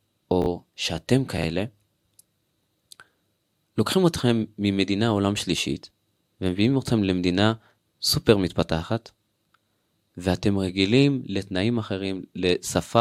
או שאתם כאלה, לוקחים אתכם ממדינה עולם שלישית, ומביאים אתכם למדינה סופר מתפתחת, ואתם רגילים לתנאים אחרים, לשפה